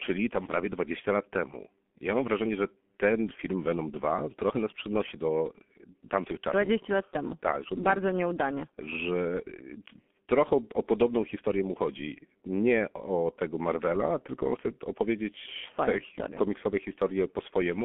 czyli tam prawie 20 lat temu. Ja mam wrażenie, że ten film Venom 2 trochę nas przynosi do tamtych czasów. 20 lat temu. Tak. Że, Bardzo nieudanie. Że trochę o podobną historię mu chodzi. Nie o tego Marvela, tylko chcę opowiedzieć Swoją te historię. komiksowe historie po swojemu,